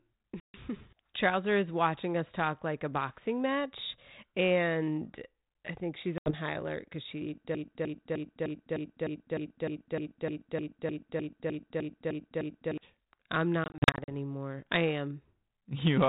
Trouser is watching us talk like a boxing match and I think she's high alert cuz she I'm not mad anymore. I am. You